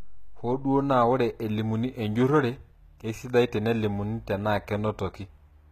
Hoo duo naa ore eimu enjurore keisidai tenelimuni tenaa kenotoki.